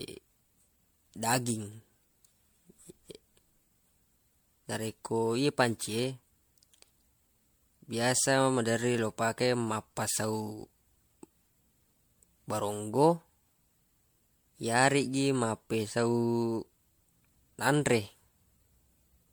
daging narekko ye panci e biasa maderri lo pake mappasau baronggo yareggi mappesau nanre